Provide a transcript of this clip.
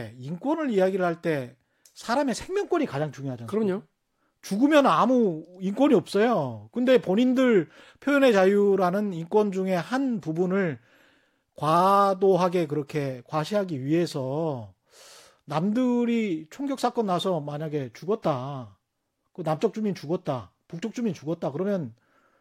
인권을 이야기를 할 때 사람의 생명권이 가장 중요하잖아요. 그럼요. 죽으면 아무 인권이 없어요. 근데 본인들 표현의 자유라는 인권 중에 한 부분을 과도하게 그렇게 과시하기 위해서 남들이 총격 사건 나서 만약에 죽었다. 그 남쪽 주민 죽었다. 북쪽 주민 죽었다. 그러면